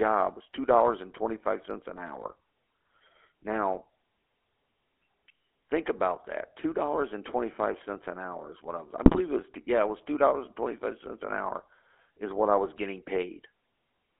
job was $2.25 an hour. Now, think about that. $2.25 an hour is what I was, I believe it was, yeah, it was $2.25 an hour is what I was getting paid.